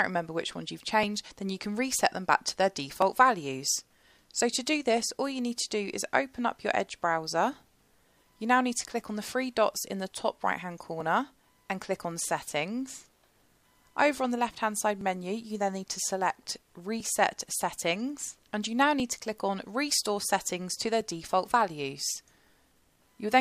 remember which ones you've changed, then you can reset them back to their default values. So to do this, all you need to do is open up your Edge browser. You now need to click on the three dots in the top right hand corner and click on Settings. Over on the left hand side menu, you then need to select Reset Settings and you now need to click on Restore Settings to their default values. You'll then